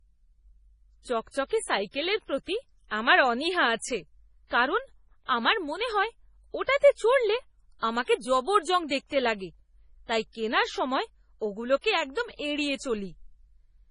চকচকে সাইকেলের প্রতি আমার অনীহা আছে কারণ আমার মনে হয় ওটাতে চড়লে আমাকে জবরজং দেখতে লাগে, তাই কেনার সময় ওগুলোকে একদম এড়িয়ে চলি!